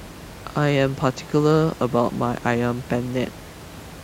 I am particular about my Ayam Penyet